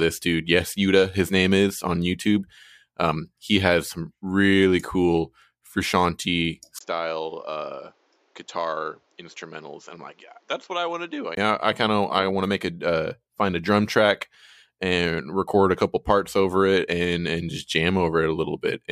this dude. Yes, Yuta, his name is on YouTube. Um, he has some really cool Frusciante style uh, guitar instrumentals. And I'm like, yeah, that's what I want to do. I I kind of I want to make a uh, find a drum track and record a couple parts over it and and just jam over it a little bit